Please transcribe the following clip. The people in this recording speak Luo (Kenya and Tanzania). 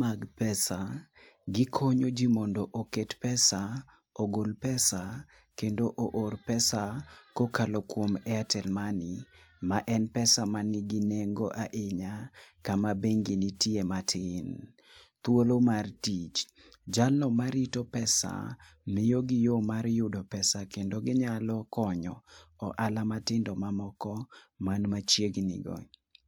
mag pesa, gi konyo ji mondo oket pesa, ogol pesa kendo oor pesa ko okadho kuom airtel money ma en pesa ma ni gi nengo ahinya kama bengi nitie matin. Thuolo mar tich, jalno marito pesa tiyo gi yo mar yudo pesa gi kendo gi nyalo konyo ohala matindo ma moko ma ni machiegni ggo.